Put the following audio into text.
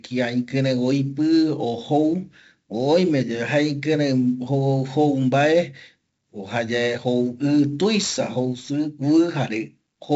kia ikirei oipi o jou o oime yave jae ikirei jou mbae jayae jou tuisa i jare